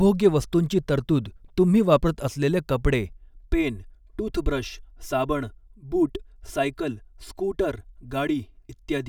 उपभोग्य वस्तूंची तरतूद तुम्ही वापरत असलेले कपडे पेन टूथब्रश साबण बूट सायकल स्कूटर गाडी इत्यादी